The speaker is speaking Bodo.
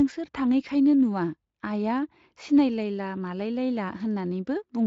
नोंसोर थाङैखायनो नुवा। आइया सिनायलायला मालायलयला होननानैबो